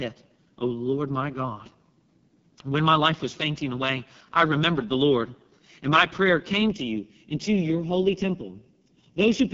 pit, O Lord my God. When my life was fainting away, I remembered the Lord and my prayer came to you into your holy temple. Those who